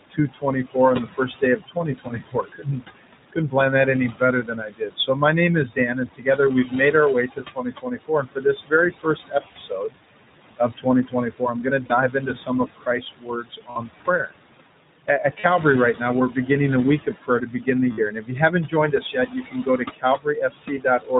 224 on the first day of 2024. Couldn't couldn't plan that any better than I did. So my name is Dan and together we've made our way to 2024 and for this very first episode of 2024, I'm going to dive into some of Christ's words on prayer at Calvary right now. We're beginning a week of prayer to begin the year. And if you haven't joined us yet, you can go to calvarysc.org